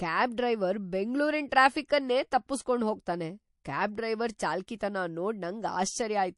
Cab driver ಬೆಂಗ್ಳೂರಿನ್ traffic ಅನ್ನೇ ತಪ್ಪುಸ್ಕೊಂಡ್ ಹೋಗ್ತಾನೆ . ಕ್ಯಾಬ್ ಡ್ರೈವರ್ ಚಾಲಾಕಿತನ ನೋಡ್ ನಂಗ್ ಆಶ್ಚರ್ಯ ಆಯ್ತು;